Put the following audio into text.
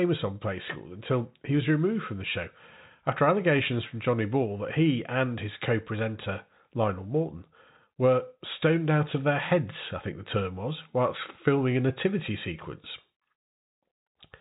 famous on Play School until he was removed from the show after allegations from Johnny Ball that he and his co presenter, Lionel Morton, were stoned out of their heads, I think the term was, whilst filming a nativity sequence.